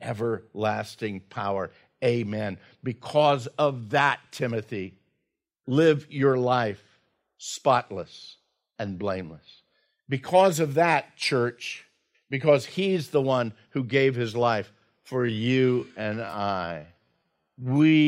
everlasting power. Amen. Because of that, Timothy, live your life spotless and blameless. Because of that, church, because he's the one who gave his life for you and I. We